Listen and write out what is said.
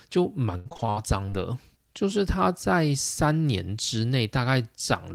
就蛮夸张的。就是它在三年之内大概涨